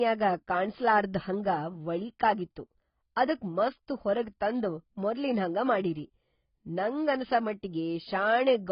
ಕಾಣಸ್ಲಾರ್ದ್‌ ಹಂಗ ವಳೀಕಾಗಿತ್ತು ಅದಕ್‌ ಮಸ್ತ್‌ ಹೊರಗತಂದ್‌ ಮೊದ್ಲಿನ್ಹಂಗ ಮಾಡಿರಿ. ನಂಗನಸ ಮಟ್ಟಿಗಿ ಶಾಣೆ